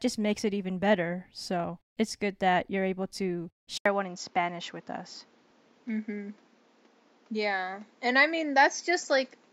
just makes it even better. So it's good that you're able to share one in Spanish with us. Mhm. Yeah. And I mean, that's just like